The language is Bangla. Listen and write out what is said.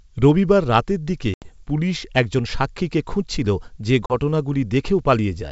রবিবার রাতের দিকে, পুলিশ একজন সাক্ষীকে খুঁজছিল, যে ঘটনাগুলি দেখেও পালিয়ে যায়।